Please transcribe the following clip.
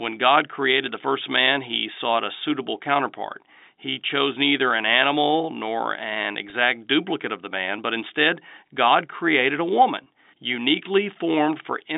When God created the first man, he sought a suitable counterpart. He chose neither an animal nor an exact duplicate of the man, but instead, God created a woman, uniquely formed for